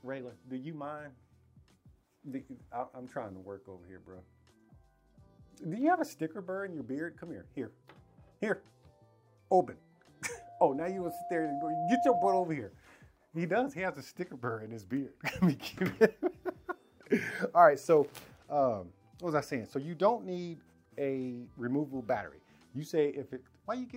Raylan, do you mind? I'm trying to work over here, bro. Do you have a sticker burr in your beard? Come here, here, here, open. Oh, now you want to sit there and get your butt over here. He does. He has a sticker burr in his beard. All right, so um, what was I saying? So you don't need a removable battery. You say if it, why you